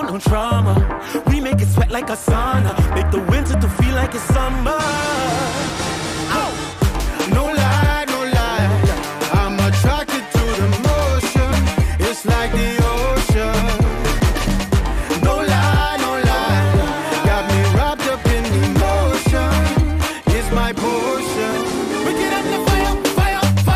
no trauma. We make it sweat like a sauna Make the winter to feel like it's summer